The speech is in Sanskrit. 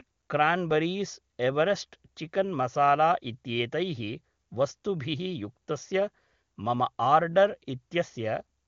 क्रान्बरीस् एवरेस्ट् चिकन् मसाला इत्यैतैः वस्तुभिः युक्तस्य मम आर्डर् इत्यस्य